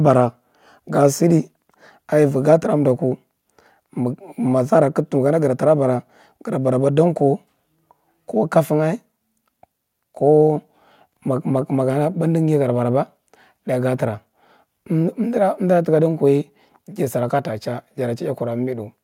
bara ga sidi avi ga tra dakku, ma sara katuk karbara ga bara ba danko, ko kafiga, ko nak mak makana bundukunye gata baraba gatra umdura jika dankoye jadi sira kaja ta cha ikura mimidu,